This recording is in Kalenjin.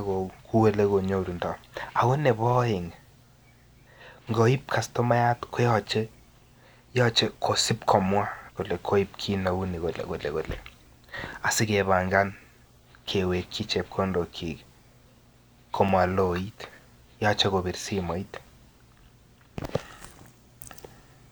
kouu ele konyorndo ako nebo oeng ngoib customayat koyoche kosib komwa kolee koib kit kit neuu kole kole asi kepangan kewekyi chepkondokyik komoloit. Yoche kobir simoit